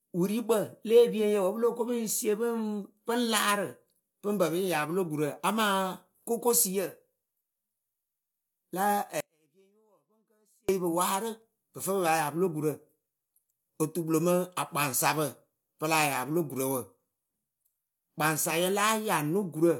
wɨrikpǝ le epieŋyǝ wǝ pɨ lóo ko pɨŋ sie pɨŋ laarɨ pɨŋ pǝ pɨŋ ya pɨlo gurǝ amaa kokosiyǝ, láa sieyǝ pɨ warǝ pɨ fɨ pɨ pa ya pɨlo gurǝ otukpɨlo mɨŋ akpaŋsa pɨ láa ya pɨlo gurǝ wǝ. Kpaŋsayǝ láa ya nö gurǝ